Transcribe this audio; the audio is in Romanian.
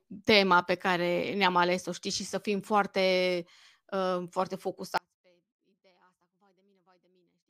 tema pe care ne-am ales-o, știi, și să fim foarte, uh, foarte focusați știi?